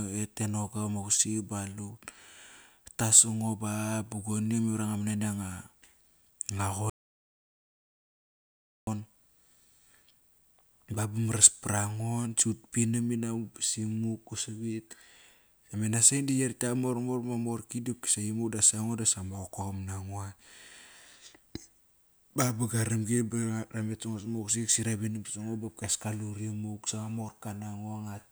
ete noga vama usik ba qalut. Ratas sango ba bo goni memar vama manania ma qoe. yaqon ba ba maras parango, sut pinam inavuk bo simuk usavit. Me Nasain da yer ta mormor ba morki dopkisa imuk das aingo dama qokoqam nango as. Baba gua rom gi ba ramet sango sama usik sa rhavinam sango bokias kalut rimuk sa morka nango ngua